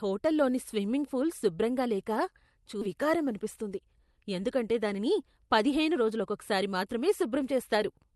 హోటల్లోని swimming pool శుభ్రంగా లేక, వికారమనిపిస్తుంది ఎందుకంటే దానిని పదిహేను రోజులకోసారి మాత్రమే శుభ్రం చేస్తారు.